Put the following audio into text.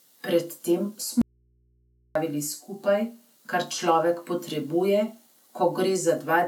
Pred tem smo spravili skupaj, kar človek potrebuje, ko gre za dva